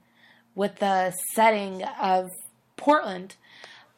with the setting of Portland.